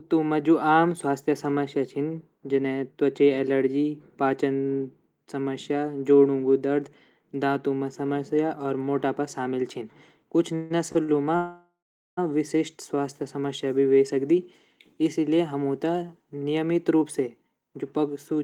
कुत्तु म जू आम स्वस्त्य संबंधित समस्या छीन जने त्वचे एलर्जी पाचन समस्या जोड़ों दर्द दाँतु म समस्या और मोटापा सामिल छीन कुछ नसलूँ म विसिस्ट स्वास्त्य समस्या भी वे सकदी इसलिये हमू त नियमित रूप से जू पसु कु